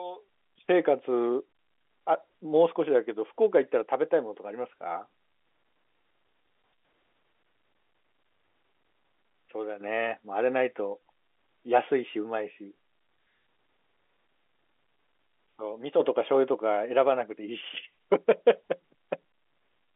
都生活、あ、もう少しだけど、福岡行ったら食べたいものとかありますかそうだね。もうあれないと、安いし、うまいし。そう、味噌とか醤油とか選ばなくていいし。